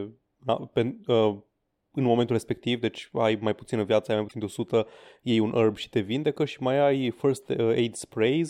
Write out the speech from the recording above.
na, pe, uh, în momentul respectiv, deci ai mai puțină viață, ai mai puțin de 100, iei un herb și te vindecă și mai ai first uh, aid sprays.